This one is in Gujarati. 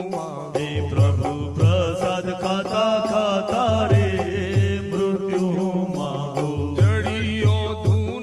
માગો